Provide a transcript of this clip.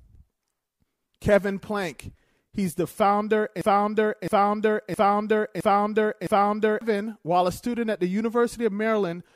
Kevin Plank. He's the founder and Kevin, while a student at the University of Maryland,